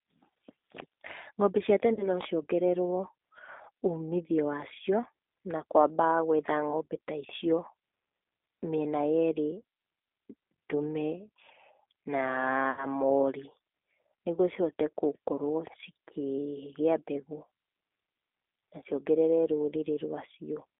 Ng'ombe ciatene nociongererwo umithio wacio na kwamba gwetha ng'ombe taicio mĩena yerĩ ta ndume na mori, nĩguo cihote kũkorwo cikĩgĩa mbegũ naciongerere rũrĩrĩ rwacio.